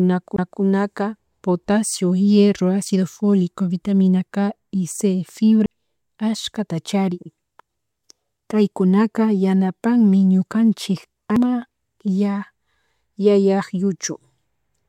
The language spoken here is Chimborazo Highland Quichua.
mikunakunaka potasio, hierro, acido folico, vitamina k y C fibra ashkata charin, kaykunaka yanapanmi ñukanchik ama yayakyuchun